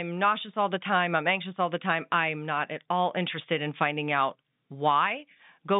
nauseous all the time. I'm anxious all the time. I'm not at all interested in finding out why. Go